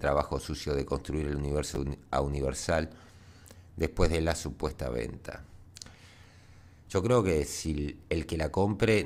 trabajo sucio de construir el universo a Universal después de la supuesta venta. Yo creo que si el que la compre